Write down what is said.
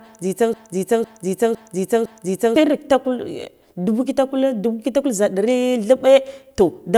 jzitsa in takul dubu kitakul dubu kitakul zha ɗari dhilɓe to da